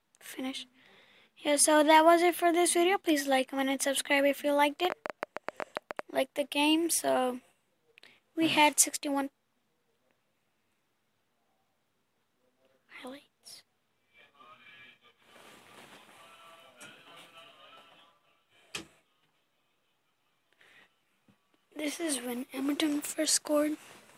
Finish. Yeah, so that was it for this video. Please like, comment, and subscribe if you liked it like the game, so we mm. had 61 highlights. This is when Emerton first scored.